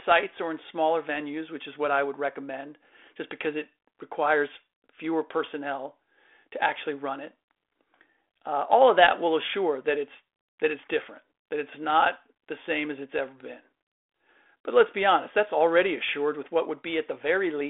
sites or in smaller venues, which is what I would recommend, just because it requires fewer personnel to actually run it. Uh, all of that will assure that it's that it's different, that it's not the same as it's ever been. But let's be honest, that's already assured with what would be at the very